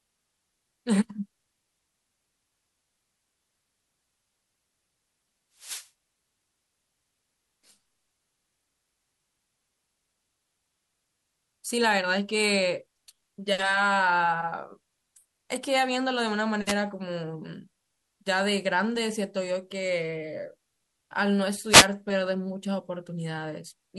Sí, la verdad es que ya, es que ya viéndolo de una manera como ya de grande, siento yo que al no estudiar pierdes muchas oportunidades.